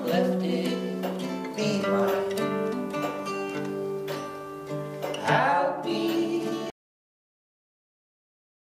left it behind, I'll be